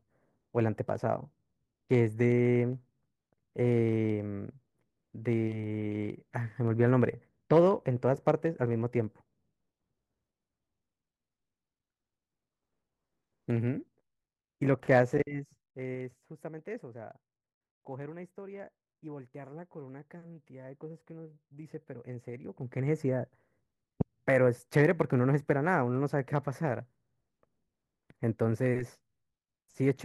o el antepasado. que es de, em, de, ah, me olvidé el nombre, todo en todas partes al mismo tiempo. Ujú. Y lo que hace es, es justamente eso, o sea, coger una historia y voltearla con una cantidad de cosas que uno dice, pero ¿en serio? ¿Con qué necesidad? Pero es chévere porque uno no se espera nada, uno no sabe qué va a pasar. Entonces, sí es